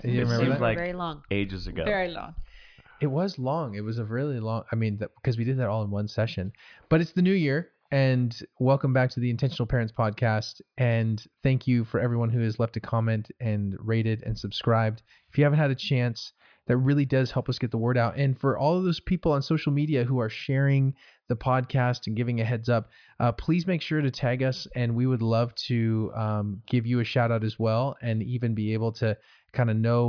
You it remember seems that? like very long. Ages ago. Very long. It was long. It was a really long. I mean, because we did that all in one session. But it's the new year, and welcome back to the Intentional Parents Podcast. And thank you for everyone who has left a comment and rated and subscribed. If you haven't had a chance, that really does help us get the word out. And for all of those people on social media who are sharing the podcast and giving a heads up, uh, please make sure to tag us. And we would love to um, give you a shout out as well and even be able to kind of know